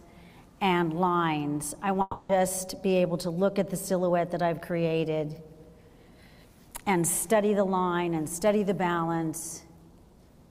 and lines. I want just be able to look at the silhouette that I've created and study the line and study the balance.